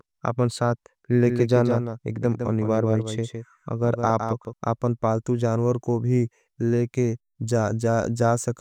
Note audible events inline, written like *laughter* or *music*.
आपन साथ लेके जाना एकड़म अनिबार भाई छे। अगर आप आपन पालतु जानवर को भी लेके *hesitation* जा